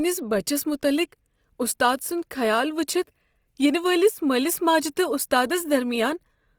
پننس بچس متعلق استاد سنٛد خیال وچھتھ ینہٕ وٲلس مٲلس ماجہ تہٕ استادس درمیان